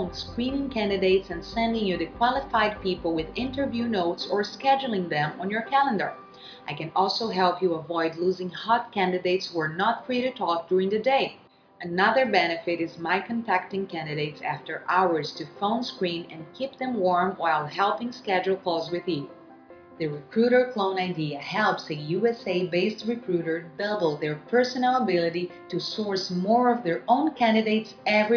screening candidates and sending you the qualified people with interview notes or scheduling them on your calendar. I can also help you avoid losing hot candidates who are not free to talk during the day. Another benefit is my contacting candidates after hours to phone screen and keep them warm while helping schedule calls with you. The Recruiter Clone idea helps a USA based recruiter double their personal ability to source more of their own candidates every